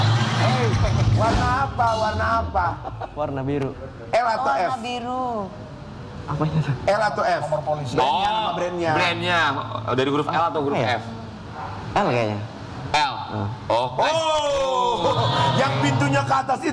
Warna apa? Warna apa? Warna biru. L atau Warna F? Warna biru. Apa itu? L atau F? Nomor polisi. Oh, brandnya, nama brandnya. Brandnya. Dari huruf L atau huruf ya? F? L kayaknya. L. Ah. Oh. Oh. oh. Yang pintunya ke atas